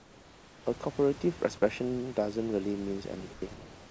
a comparative expression that doesn't really mean anything